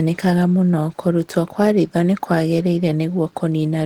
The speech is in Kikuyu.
ũtahanĩkaga mũno, kũrutwo kwa ritho nĩ kwagĩrĩire nĩguo kũnina